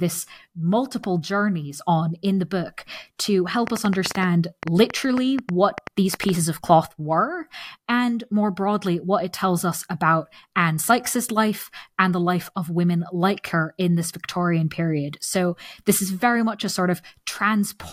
this multiple journeys on in the book to help us understand literally what these pieces of cloth were and more broadly what it tells us about Anne Sykes's life and the life of women like her in this Victorian period. So this is very much a sort of transportive